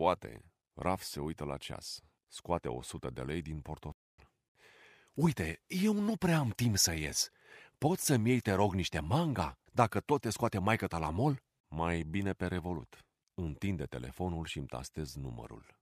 poate. Raf se uită la ceas. Scoate o sută de lei din portofel. Uite, eu nu prea am timp să ies. Poți să-mi iei, te rog, niște manga, dacă tot te scoate maică ta la mol? Mai bine pe Revolut. Întinde telefonul și mi tastez numărul.